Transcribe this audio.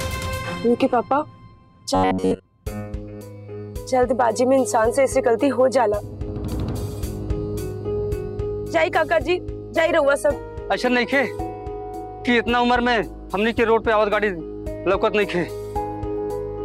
उनके पापा चाय दी जल्दबाजी में इंसान से ऐसी गलती हो जाला जाई काका जी जाई रहुआ सब अच्छा नहीं खे कि इतना उम्र में हमने के रोड पे आवत गाड़ी लौकत नहीं खे